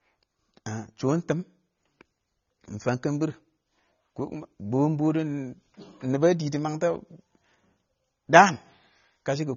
ə, chɔɔn tɪm ɪng fəə kəmbɪr, kɔɔ bɔɔ bɔdɪ nɪbaə dɪ dɪ məngtə dəən kə shɪ kɪ